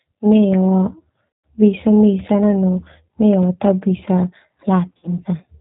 Meo bisa mesan na boema meo tabisa latih fa.